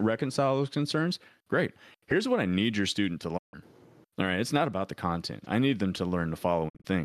reconcile those concerns, great. Here's what I need your student to learn. All right, it's not about the content. I need them to learn the following things.